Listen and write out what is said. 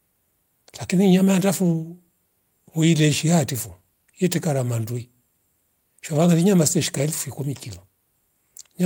lakini nyama ya ndafu ni mwileshia hativo yete kara manduwi shuwa lizimre maseshika infwi kunikilo